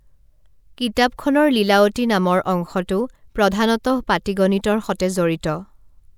কিতাপখনৰ লীলাৱতী নামৰ অংশটো প্ৰধানতঃ পাটীগণিতৰ সতে জড়িত